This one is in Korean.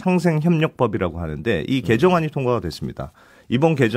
상생협력법이라고 하는데 이 개정안이 음. 통과가 됐습니다. 이번 개정안의